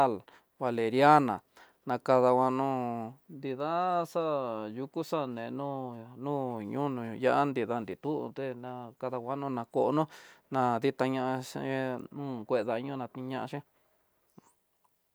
valeriana, nakadanguano nida xa yuku xa neno nu yunu ya'á nridá, nridá ninduté na nakadanguano na kono na dita ñaxé un kuedo ño ña kiñaxe.